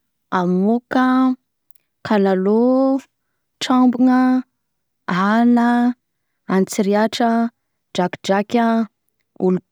amoka, kalalao, trambona, ala, antsiriatra an, drakidraky an,